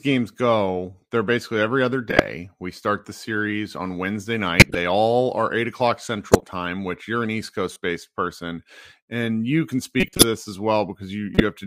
games go, they're basically every other day. We start the series on Wednesday night. They all are eight o'clock central time, which you're an East Coast based person. And you can speak to this as well because you, you have to